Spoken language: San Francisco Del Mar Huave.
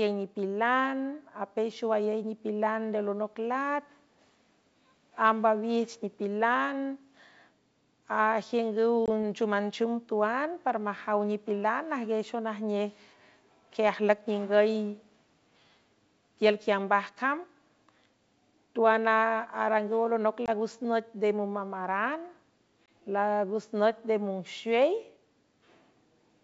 nipilan apel xowayey nipilan nde lonoc lat amb awijch nipilan ajiüngüw chamanchüm tuan parmajaw nipilan ajgiay xonajnej que ajlüc ningüy tiül quiambaj cam tuanarangüw olonoc lagus nüt nde momamaran lagus nüt de munxuel